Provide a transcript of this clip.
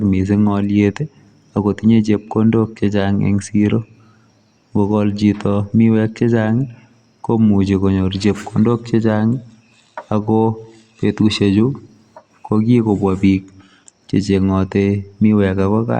mising alyet akotinye chepkondok chechang eng siro . Nkokol chito miwek chechang komuchi konyor chepkondok chechang ako betushechu ko kikobwa biik checheng'oti miwek ako gaa